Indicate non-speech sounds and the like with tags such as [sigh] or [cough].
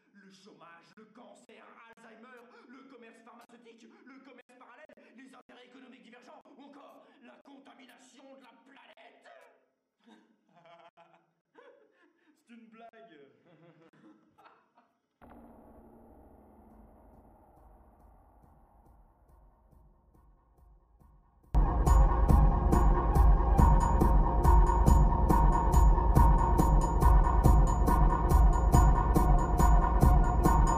le chômage, le cancer, Alzheimer, le commerce pharmaceutique, le commerce parallèle, les intérêts économiques divergents, ou encore la contamination de la planète. [laughs] C'est une blague. [laughs]